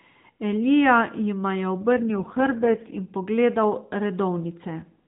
Elija jima je obrnil hrbet in pogledal redovnice.